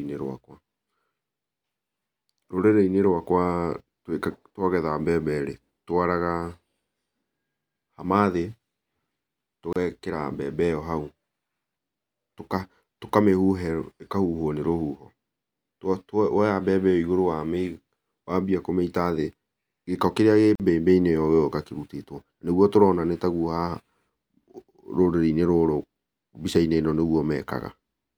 rwakwa. Rũrĩrĩ-inĩ rwakwa twagetha mbembe rĩ twaraga hama thĩ ũgekĩra mbembe ĩyo hau, tũtamĩhuha, ĩkahuhwo nĩ rũhuho na woya mbembe igũrũ wanjia kũmĩita thĩ gĩko kĩrĩa kĩmbembeinĩ ĩyo gĩgoka kĩhutĩtwo, ũguo nĩguo tũrona rũrĩrĩ-inĩ rũrũ mbica-inĩ ĩno nĩguo mekaga.